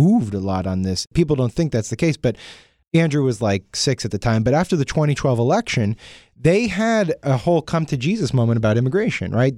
moved a lot on this. People don't think that's the case, but Andrew was like six at the time. But after the 2012 election, they had a whole come to Jesus moment about immigration, right?